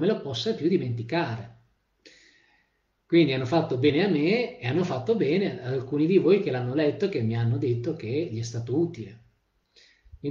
me lo possa più dimenticare. Quindi hanno fatto bene a me e hanno fatto bene ad alcuni di voi che l'hanno letto, e che mi hanno detto che gli è stato utile.